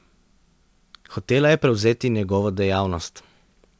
Hotela je prevzeti njegovo dejavnost.